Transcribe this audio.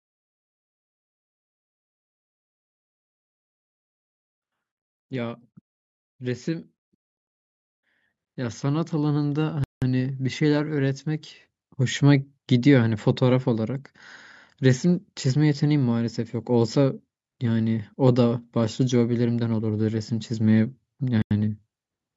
Ya resim Ya sanat alanında hani bir şeyler öğretmek hoşuma gidiyor hani fotoğraf olarak. Resim çizme yeteneğim maalesef yok. Olsa yani o da başlıca hobilerimden olurdu resim çizmeye. Yani